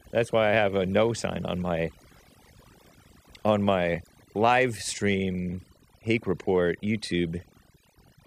That's why I have a no sign on my on my live stream Hake Report YouTube